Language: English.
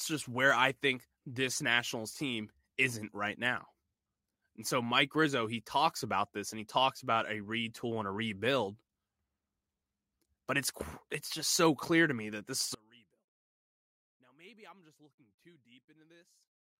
just where I think this Nationals team isn't right now. And so Mike Rizzo, he talks about this and he talks about a retool and a rebuild. But it's it's just so clear to me that this is a rebuild. Now, maybe I'm just looking too deep into this,